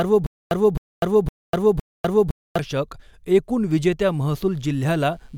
चषक एकूण विजेत्या महसूल जिल्ह्याला